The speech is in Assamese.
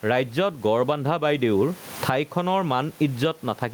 ৰাজ্যত গড় বান্ধা বাইদেউৰ ঠাইখনৰ মান ইজ্জ্বত নাথাকিব